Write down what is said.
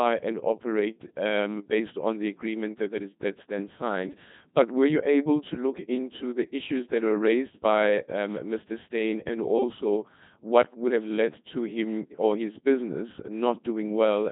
try and operate um, based on the agreement that, that is that's then signed. But were you able to look into the issues that were raised by um, Mr. Stein and also what would have led to him or his business not doing well